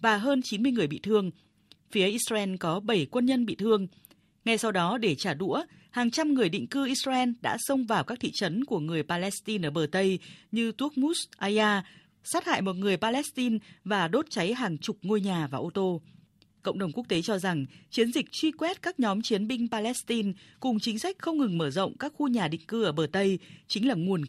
và hơn 90 người bị thương. Phía Israel có 7 quân nhân bị thương. Ngay sau đó, để trả đũa, hàng trăm người định cư Israel đã xông vào các thị trấn của người Palestine ở bờ Tây như Tukmus, Aya, sát hại một người Palestine và đốt cháy hàng chục ngôi nhà và ô tô cộng đồng quốc tế cho rằng chiến dịch truy quét các nhóm chiến binh Palestine cùng chính sách không ngừng mở rộng các khu nhà định cư ở bờ Tây chính là nguồn